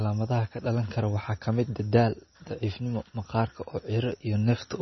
Calaamadaha ka dhalan kara waxaa ka mid ah daal (daal), daciifnimo, maqaarka oo cirro, iyo neefta